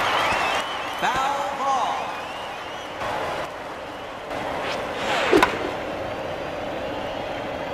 Foul ball.